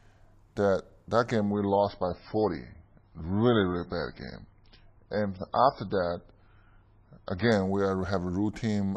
That that game we lost by 40, really really bad game. And after that, again we are, have a routine,